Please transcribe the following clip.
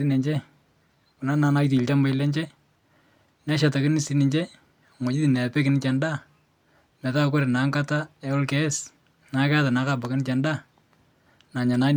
enche kuna naa naitai lchambai lenche neshetakini sii ninche ng'ojitin nepik ninche ndaa petaa kore naa nkata eolkees, naa keata naa abaki ninche ndaa nanya naa